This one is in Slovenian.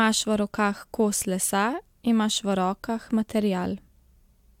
imaš v rokah kos lesa, imaš v rokah material.